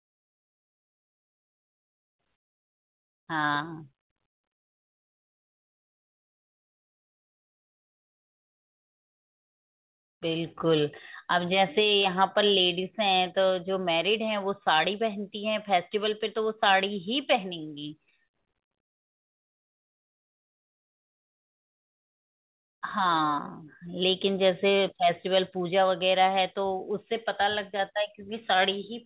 हाँ बिल्कुल अब जैसे यहाँ पर लेडीज हैं तो जो मैरिड हैं वो साड़ी पहनती हैं फेस्टिवल पे तो वो साड़ी ही पहनेंगी हाँ लेकिन जैसे फेस्टिवल पूजा वगैरह है तो उससे पता लग जाता है क्योंकि साड़ी ही